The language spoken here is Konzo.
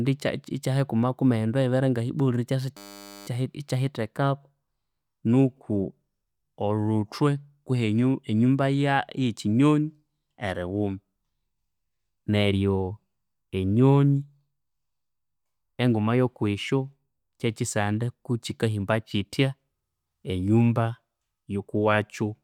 ikya ikyahikuma kuma, ehindu ehibere ngahibolire ikyasa ikyahithekaku nuku olhuthwe kwihi enyumba eyekyinyonyi erighuma. Neryo enyonyi enguma eyokwisyo, kyekyisande kukyikahimba kyithya enyumba yikuwakyu